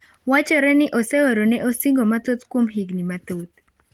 Wachore ni oseorone osigo mathoth kuom higni mathoth .